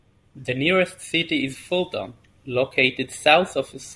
The nearest city is Fulton, located south of